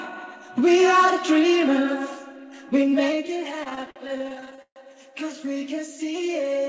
we are the dreamers We make it happen, cause we can see it